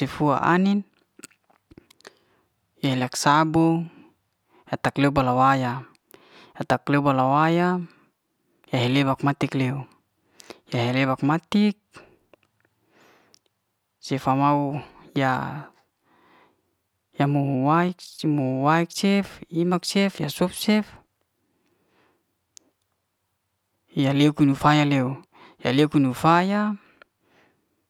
hua ai'nin ye lak sabung yak teba la waya yak tak leba bala waya ya lebak matik leu. ya lebak matik sefa mau ya ya mu hu way cef ima cef ya sof cef ya leku neiuw faya leu. ya leku niuw faya